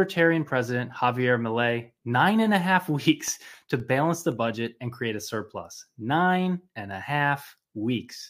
libertarian president Javier Milei nine and a half weeks to balance the budget and create a surplus. Nine and a half weeks.